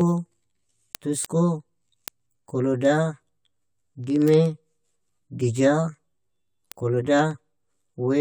tusko, koloda, dime, dija, koloda,